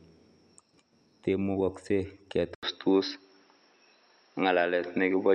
temukaksei ketustus ngalalet nekiboisie